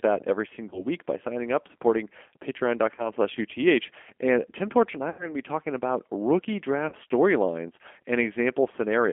that every single week by signing up, supporting patreon.com slash UTH. And Tim Torch and I be talking about rookie draft storylines and example scenarios.